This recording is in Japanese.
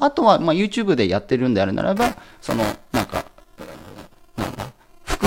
あとはま YouTube でやってるんであるならばそのなんかなんだ副